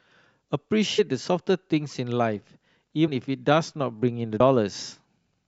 appreciate the softer things in life even if it does not bring in the dollars